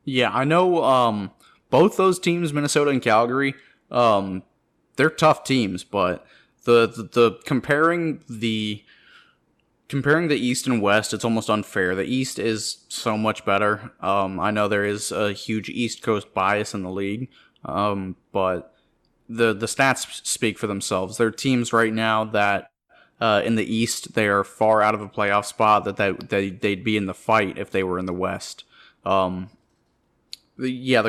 Yeah, I know um both those teams, Minnesota and Calgary, um, they're tough teams, but the, the, the comparing the comparing the East and West, it's almost unfair. The East is so much better. Um, I know there is a huge East Coast bias in the league, um, but the the stats speak for themselves. There are teams right now that uh, in the East they are far out of a playoff spot that they, they they'd be in the fight if they were in the West. Um, the, yeah, the